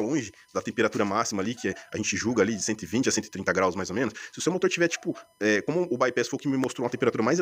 longe da temperatura máxima ali, que é, a gente julga ali de 120 a 130 graus mais ou menos. Se o seu motor tiver tipo, é, como o Bypass foi o que me mostrou uma temperatura mais